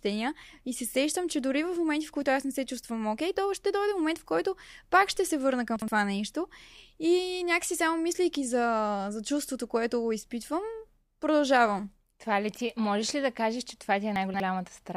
съобщения. И се сещам, че дори в моменти, в които аз не се чувствам окей, то ще дойде момент, в който пак ще се върна към това нещо. И някакси само мислейки за, за чувството, което го изпитвам, продължавам. Това ли ти, можеш ли да кажеш, че това ти е най-голямата